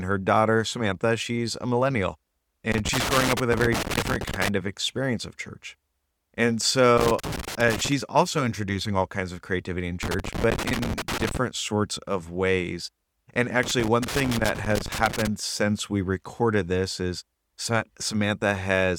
her daughter, Samantha, she's a millennial. And she's growing up with a very different kind of experience of church. And so uh, she's also introducing all kinds of creativity in church, but in different sorts of ways. And actually, one thing that has happened since we recorded this is Samantha has